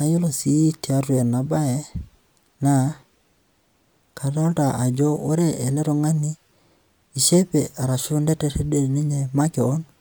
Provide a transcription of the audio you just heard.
nayiolo si tiatua enabae na kadolta ajo ore ele tungani ishope ashu etiride makeon